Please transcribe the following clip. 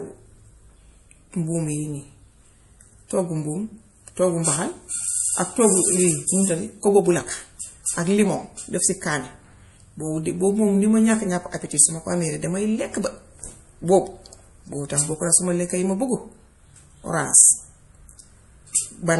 mbuum yii nii, toggu mbuum, toggu mbaxal ak toggu lii num tuddati koko bu lakk ak limon def si kaani, boobu de moom lu ma ñàkk ñàkk appétit su ma ko amee damay lekk ba. Boobu, boobu tam bokku na si suma lekka yi ma bugg; oraas,